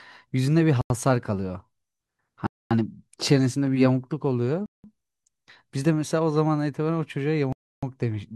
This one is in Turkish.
Yüzünde bir hasar kalıyor. Hani çenesinde bir yamukluk oluyor. Biz de mesela o zaman itibaren o çocuğa yamuk demiş,